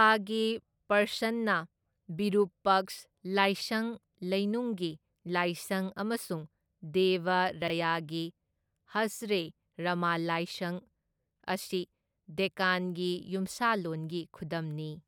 ꯕꯨꯛꯀꯥꯒꯤ ꯄ꯭ꯔꯁꯟꯅ ꯕꯤꯔꯨꯄꯛꯁ ꯂꯥꯏꯁꯪ ꯂꯩꯅꯨꯡꯒꯤ ꯂꯥꯏꯁꯪ ꯑꯃꯁꯨꯡ ꯗꯦꯕ ꯔꯌꯒꯤ ꯍꯖꯔꯦ ꯔꯃ ꯂꯥꯏꯁꯪ ꯑꯁꯤ ꯗꯦꯛꯀꯥꯟꯒꯤ ꯌꯨꯝꯁꯥꯂꯣꯟꯒꯤ ꯈꯨꯗꯝꯅꯤ꯫